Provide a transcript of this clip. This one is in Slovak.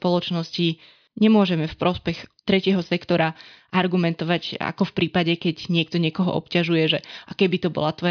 spoločnosti nemôžeme v prospech tretieho sektora argumentovať ako v prípade, keď niekto niekoho obťažuje, že a keby to bola tvoja